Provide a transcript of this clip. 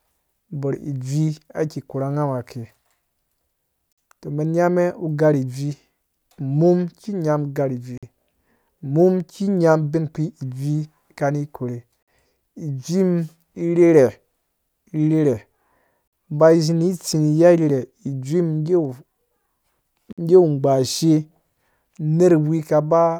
bor ijui nghaki korhangha ngho ake to men nyamen ugar ijui umum ki nyam gar ijui umum ki nyam ubin kpi iju kani korhe ijui mum irhere irhere ba zi ni tsi ni ya rhere ijui mum gee wu gbashe nerwi kaba